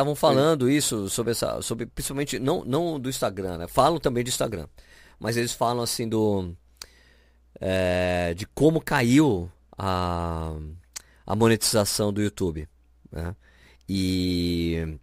estavam falando Sim. isso sobre essa. Sobre, principalmente, não, não do Instagram, né? Falam também do Instagram. Mas eles falam assim do. É, de como caiu a, a monetização do YouTube. Né? E.